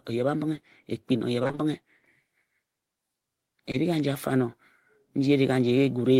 o yebha-mbinghe ekpin o yebha-mbinghe. erie anji afo ano nji erik anji e ri e gura